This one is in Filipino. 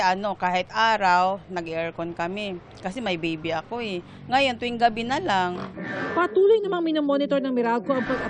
ano, kahit araw, nag-aircon kami. Kasi may baby ako eh. Ngayon, tuwing gabi na lang. Patuloy namang minomonitor ng Meralco ang